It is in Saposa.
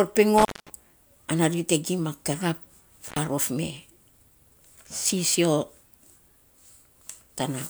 pengong ana ri te gima kirap farof me. sisio tana.